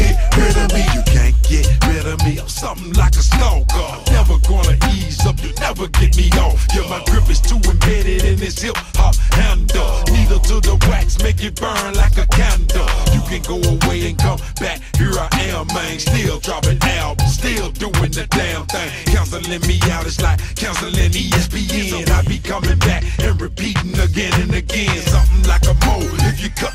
get rid of me. You can't get rid of me. I'm something like a snow guard. Never gonna ease up. You never get me off. Yeah, my grip is too embedded in this hip hop handle. Needle to the wax, make it burn like a candle. You can go away and come back damn man, still dropping albums, still doing the damn thing. Counseling me out, it's like counseling ESPN. I be coming back and repeating again and again. Something like a mold. If you cut